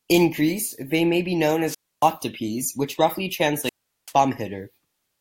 In Greece they may be known Kolochtypes which roughly translates 'bum hitter'.